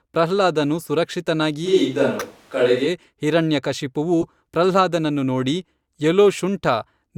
ಪ್ರಹ್ಲಾದನು ಸುರಕ್ಷಿತನಾಗಿಯೇ ಇದ್ದನು ಕಡೆಗೆ ಹಿರಣ್ಯ ಕಶಿಪುವು ಪ್ರಹ್ಲಾದನನ್ನು ನೋಡಿ, ಎಲೋ ಶುಂಠಾ,